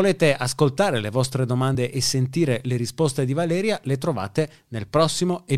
volete ascoltare le vostre domande e sentire le risposte di Valeria, le trovate nel prossimo